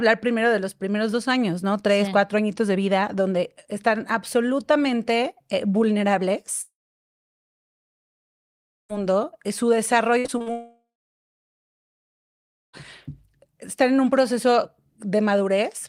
hablar primero de los primeros dos años, ¿no? Tres, cuatro añitos de vida, donde están absolutamente eh, vulnerables, mundo, eh, su desarrollo, su mundo están en un proceso de madurez,